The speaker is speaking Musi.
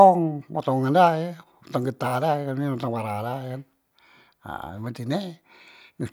motong, motong nga day, motong getah day kami, motong para day, nah men tine nyuci